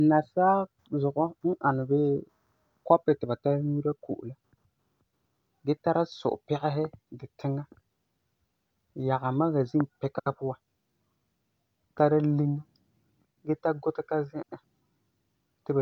NASA's zugɔ n ani wuu kɔpi la ti ba tara yu'ura ko'om la gee tara su-pɛgesi di tiŋa, yaga magazin pika puan, tara miŋa gee tara gutega zi'an ti ba